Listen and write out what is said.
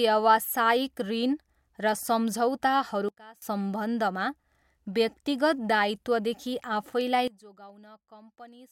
व्यवसायिक ऋण र सम्झौताहरूका सम्बन्धमा व्यक्तिगत दायित्वदेखि आफैलाई जोगाउन कम्पनी